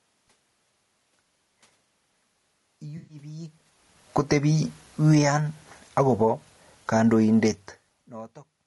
iywei biik kotebi wian agoba kandoitindet noto